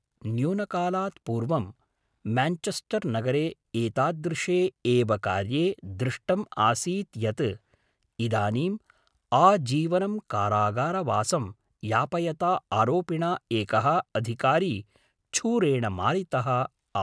न्यूनकालात् पूर्वं म्यान्चेस्टर् नगरे एतादृशे एव कार्ये दृष्टम् आसीत् यत् इदानीम् आजीवनं कारागारवासं यापयता आरोपिणा एकः अधिकारी छूरेण मारितः